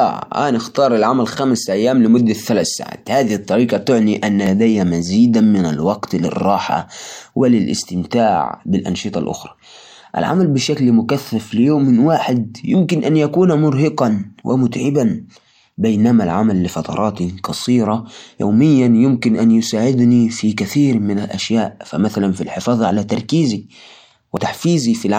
أنا بصراحة أفضل أشتغل خمسة أيام في الأسبوع لمدة ثلاث ساعات. ليش؟ لأنه أحسن لأنو أحسن أقسم وقتي وأخفض الضغط. خمستاش ساعة في يوم واحد مرة كثير. وممكن أتعب وما أقدر أركز زين. لكن لو أشتغل شوي شوي كل يوم أكون مرتاح وأقدر أنجز أكثر على